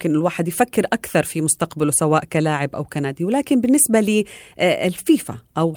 الواحد يفكر أكثر في مستقبله سواء كلاعب أو كنادي ولكن بالنسبة للفيفا آه، أو